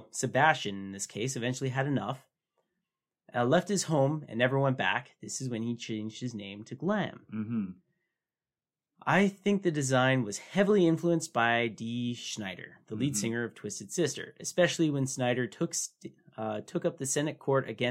Sebastian in this case eventually had enough, uh, left his home and never went back. This is when he changed his name to Glam. Mm-hmm. I think the design was heavily influenced by D. Snider, the lead mm-hmm. singer of Twisted Sister, especially when Snider took uh, took up the Senate court against